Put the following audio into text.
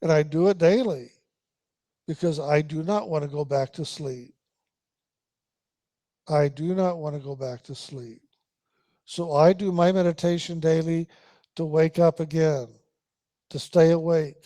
and I do it daily because I do not want to go back to sleep. I do not want to go back to sleep. So I do my meditation daily to wake up again, to stay awake,